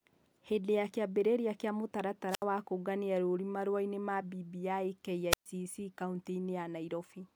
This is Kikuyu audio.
Hĩndĩ ya kĩambĩrĩria kĩa mũtaratara wa kũũngania rũũri marũa-inĩ ma BBI KICC kauntĩ -inĩ ya Nairobi.